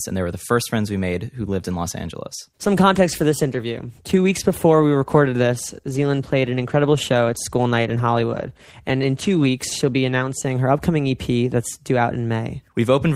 and they were the first friends we made who lived in Los Angeles. Some context for this interview. Two weeks before we recorded this, Zealyn played an incredible show at School Night in Hollywood. And in two weeks, she'll be announcing her upcoming EP that's due out in May. We've opened